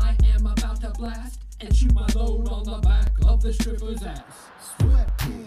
I am about to blast and shoot my load on the back of the stripper's ass. Sweatpants